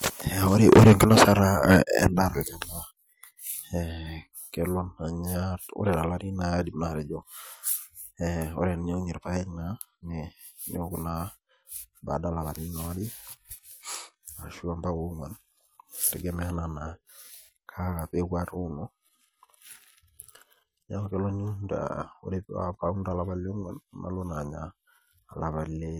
Ore enkinosata endaa kelo ore tolari na ore teniun irpaek neoku baada olapaitin okuni ambana onguan kitegemea anaa kaa peku atuuno kelo niun tolapa leonguan nalo anya tolapa leile